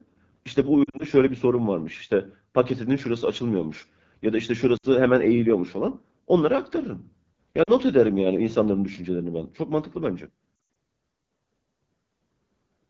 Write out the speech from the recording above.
işte bu üründe şöyle bir sorun varmış. İşte paketinin şurası açılmıyormuş. Ya da işte şurası hemen eğiliyormuş falan. Onları aktarırım. Ya not ederim yani insanların düşüncelerini ben. Çok mantıklı bence.